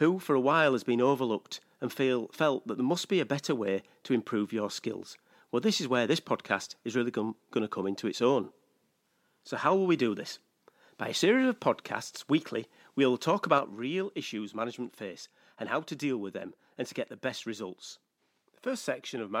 who for a while has been overlooked and feel, felt that there must be a better way to improve your skills well, this is where this podcast is really com- going to come into its own. So, how will we do this? By a series of podcasts weekly, we'll talk about real issues management face and how to deal with them and to get the best results. The first section of